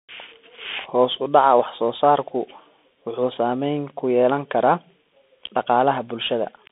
Hoos u dhaca wax soo saarku wuxuu saamayn ku yeelan karaa dhaqaalaha bulshada.